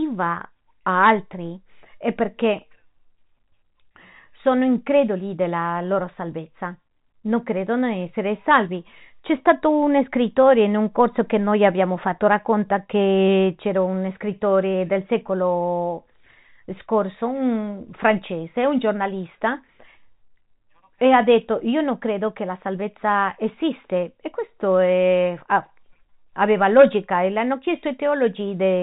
arriva a altri e perché sono increduli della loro salvezza. Non credono essere salvi. C'è stato un scrittore in un corso che noi abbiamo fatto, racconta che c'era un scrittore del secolo scorso un francese, un giornalista, e ha detto: Io non credo che la salvezza esiste. E questo è- ah, aveva logica. E le hanno chiesto i teologi di